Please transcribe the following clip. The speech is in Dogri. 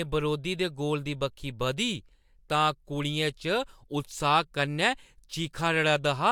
बरोधी दे गोल दी बक्खी बधी तां कुड़ियें च उत्साह कन्नै चीखां-रड़द्द हा।